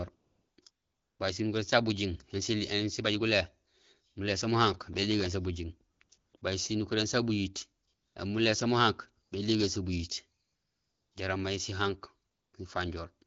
Babaj sinukuréén sa bujiiŋ, éni sibaaj gulé, mulé so muhank béligéén so bujiiŋ. Babaj sinukuréén sa buyiit, éni mulé so muhank béligéén so buyiit jaraam may sihank sifanjoor.